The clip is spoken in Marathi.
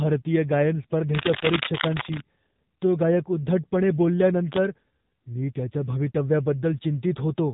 भारतीय गायन स्पर्धेच्या परीक्षकांशी तो गायक उद्धटपणे बोलल्यानंतर मी त्याच्या भवितव्याबद्दल चिंतित होतो.